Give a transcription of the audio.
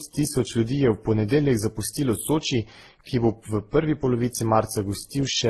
tisoč ljudi je v ponedeljek zapustilo Soči, ki bo v prvi polovici marca gostil še